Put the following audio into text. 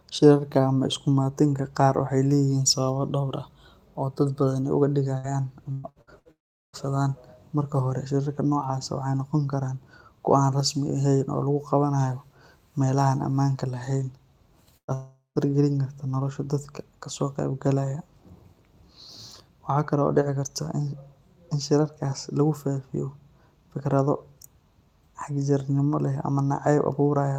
Shirarka ama isu imaatinka qar waxay leeyihiin sababo dhowr ah oo dad badani uga digayaan ama baaqsadaan. Marka hore, shirarka noocaas ah waxay noqon karaan kuwo aan rasmi ahayn oo lagu qabanayo meelaha aan amaanka lahayn taasoo gelin karta nolosha dadka ka soo qayb galaya. Waxaa kale oo dhici karta in shirarkaas lagu faafiyo fikrado xagjirnimo leh ama nacayb abuuraya